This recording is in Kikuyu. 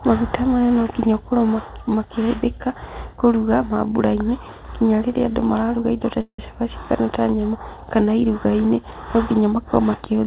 Maguta maya nonginya makorwo makĩhũthĩka kũruga mamburainĩ nginya rĩrĩa andũ mararuga indo ta cabaci kana ta nyama kana irugainĩ nonginya makorwo mahũthĩre